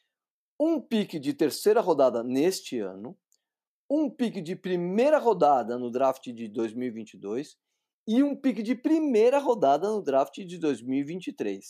um pique de terceira rodada neste ano, um pique de primeira rodada no draft de 2022 e um pique de primeira rodada no draft de 2023.